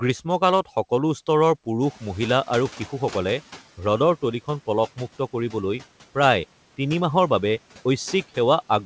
গ্ৰীষ্মকালত, সকলো স্তৰৰ পুৰুষ, মহিলা আৰু শিশুসকলে হ্ৰদৰ তলিখন পলসমুক্ত কৰিবলৈ প্ৰায় তিনিমাহৰ বাবে ঐচ্ছিক সেৱা